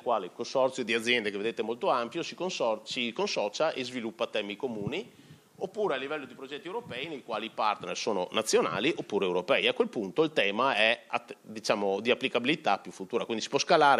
quali il consorzio di aziende che vedete molto ampio si, consor si consocia e sviluppa temi comuni, oppure a livello di progetti europei nei quali i partner sono nazionali oppure europei. A quel punto il tema è diciamo, di applicabilità più futura, quindi si può scalare